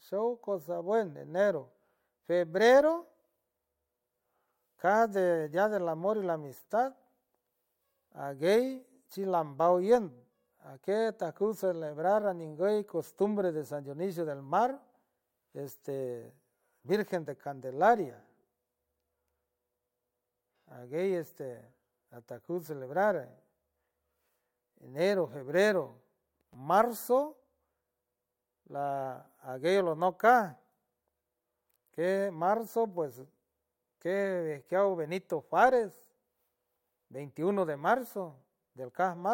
sow, cosa bien enero, febrero cajts de día del amor y la amistad aguey chilambeoy yun ajket astajkut celebrar aninguy costumbre de san dionisio del mar este virgen de candelaria aguey este ajtaj kut celebrar enero, febrero, marzo la aguey aloj no kat que marzo pues que dij waw benito juarez 21 de marzo dejcuaw